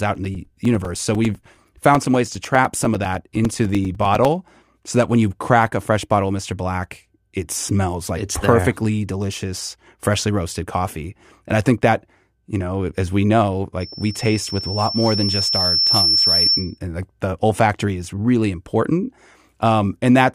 out in the universe. So we've found some ways to trap some of that into the bottle, so that when you crack a fresh bottle of Mr. Black, it smells like it's perfectly there. delicious, freshly roasted coffee. And I think that you know, as we know, like we taste with a lot more than just our tongues, right? And, and like the olfactory is really important, um, and that's